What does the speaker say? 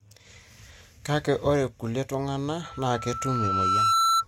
kake ore kulie tungana na ketum emoyian.